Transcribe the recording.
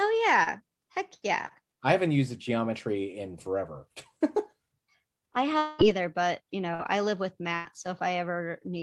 oh yeah heck yeah I haven't used a geometry in forever. I haven't either, but you know, I live with Matt, so if I ever need